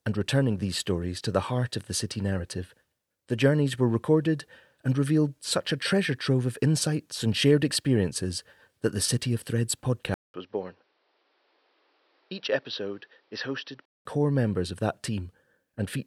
and returning these stories to the heart of the city narrative. The journeys were recorded and revealed such a treasure trove of insights and shared experiences that the City of Threads podcast was born. Each episode is hosted by core members of that team and